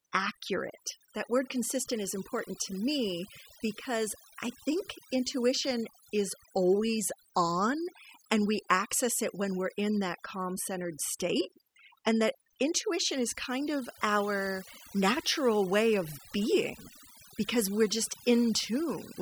accurate. That word consistent is important to me because I think intuition is always on, and we access it when we're in that calm centered state, and that intuition is kind of our natural way of being because we're just in tune.